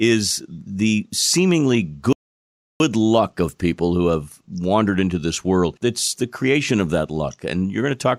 is the seemingly good luck of people who have wandered into this world. It's the creation of that luck. And you're going to talk